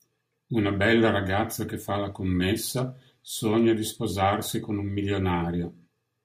Una bella ragazza che fa la commessa sogna di sposarsi con un milionario.